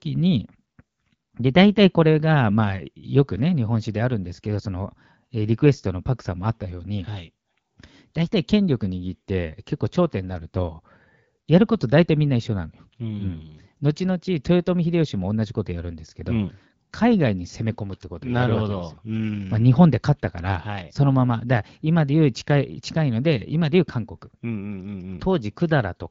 にで大体これが、まあ、よくね日本史であるんですけどその、えリクエストのパクさんもあったように、はい、大体権力握って結構頂点になると。やること大体みんな一緒なのよ。うん、後々豊臣秀吉も同じことやるんですけど、海外に攻め込むってことになるわけですよ。まあ、日本で勝ったから、はい、そのままだ今でいう近い近いので今でいう韓国、当時百済と